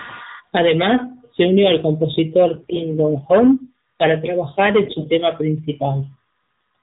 Además, se unió al compositor Kim Do Hoon para trabajar en su tema principal.